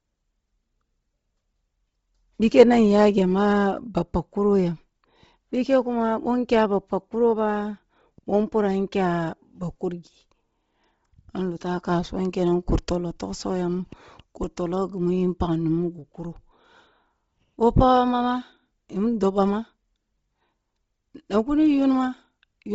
bikeh na nya gyam a ba pagh kuro yam bikeh kuma boh nkyam a ba paagh kuro ba boh mpuram kya kurgi na luto a kasuwa nkene kur tolo togsogh yam ko tolloh gimi in pagni ni ggi kuro boh pagam bama in dob bam ana kuni yon ma